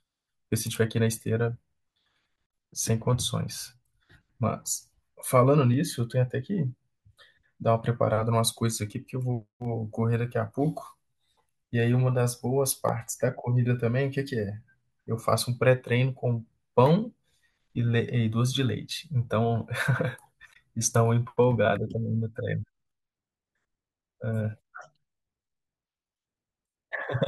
Porque se tiver aqui na esteira, sem condições. Mas, falando nisso, eu tenho até que dar uma preparada em umas coisas aqui, porque eu vou vou correr daqui a pouco. E aí, uma das boas partes da corrida também, o que que é? Eu faço um pré-treino com pão e, le- e doce de leite. Então, Estão empolgadas também no treino. É.